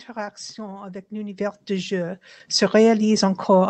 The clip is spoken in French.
interactions avec l'univers de jeu se réalisent encore